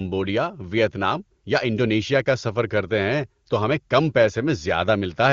Cambodia, Vietnam یا Indonesia کا سفر کرتے ہیں تو ہمیں کم پیسے میں زیادہ ملتا